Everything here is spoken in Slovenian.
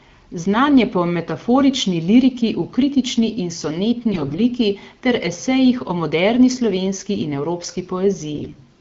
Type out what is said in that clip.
Znan je po metaforični liriki v kritični in sonetni obliki ter esejih o moderni slovenski in evropski poeziji.